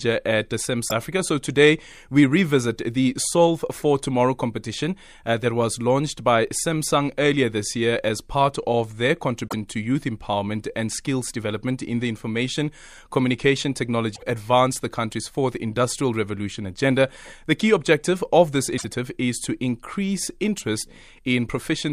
at Samsung Africa. So today we revisit the Solve for Tomorrow competition uh, that was launched by Samsung earlier this year as part of their contribution to youth empowerment and skills development in the information communication technology advance the country's fourth industrial revolution agenda. The key objective of this initiative is to increase interest in proficiency